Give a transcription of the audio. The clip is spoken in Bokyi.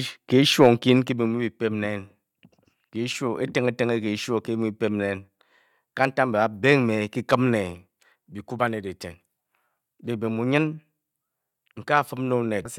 Kiishwo nkyin nkyi byina byi-pena m neen, etingetuge kiishwo nkyi byi mu byi-pem m neem. kantik mke ba-bi ng me kyi-kim ne kyika banet eten